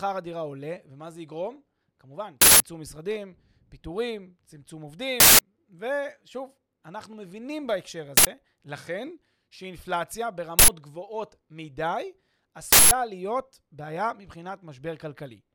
שכר הדירה עולה, ומה זה יגרום? כמובן, צמצום משרדים, פיטורים, צמצום עובדים, ושוב, אנחנו מבינים בהקשר הזה, לכן, שאינפלציה ברמות גבוהות מדי עשויה להיות בעיה מבחינת משבר כלכלי.